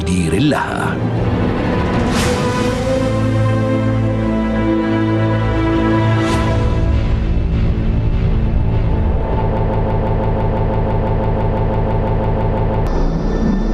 مدير لها